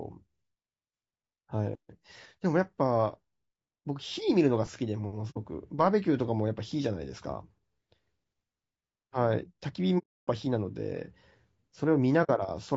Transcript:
ど、はい。でもやっぱ、僕、火見るのが好きで、ものすごく。バーベキューとかもやっぱ火じゃないですか。はい。焚き火ぱ火なので、それを見ながら